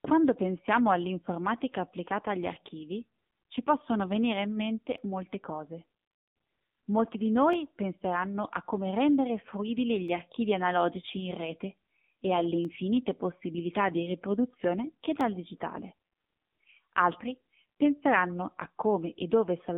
Quando pensiamo all'informatica applicata agli archivi, ci possono venire in mente molte cose. Molti di noi penseranno a come rendere fruibili gli archivi analogici in rete e alle infinite possibilità di riproduzione che dà il digitale. Altri penseranno a come e dove